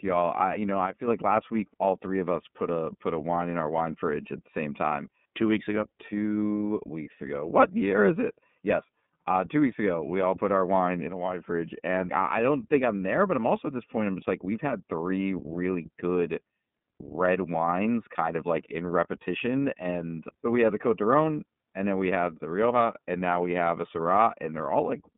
y'all. I, you know, I feel like last week all three of us put a put a wine in our wine fridge at the same time. Two weeks ago. Two weeks ago. What year is it? Yes, uh, two weeks ago we all put our wine in a wine fridge, and I, I don't think I'm there, but I'm also at this point. I'm just like we've had three really good red wines, kind of like in repetition, and so we had the Côtes du Rhône, and then we have the Rioja, and now we have a Syrah, and they're all like